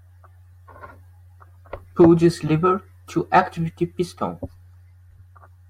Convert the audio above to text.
Pull this lever to activate the piston.